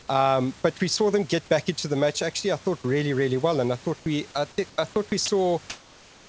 Um, but we saw them get back into the match. Actually, I thought really, really well, and I thought we, I, th- I thought we saw